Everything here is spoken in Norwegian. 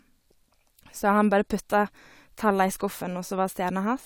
Så han bare putta tallene i skuffen, og så var stjernen